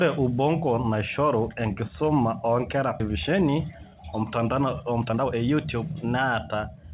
Ore Ubongo, naishoru enkisuma oonkera televishen omtandao eyoutube, neeta